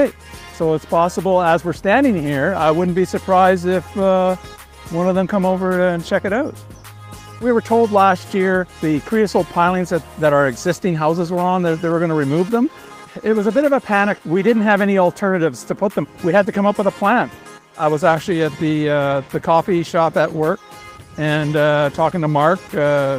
So it's possible as we're standing here, I wouldn't be surprised if uh, one of them come over and check it out. We were told last year the creosote pilings that, that our existing houses were on, that they were gonna remove them. It was a bit of a panic. We didn't have any alternatives to put them. We had to come up with a plan. I was actually at the, uh, the coffee shop at work and uh, talking to Mark, uh,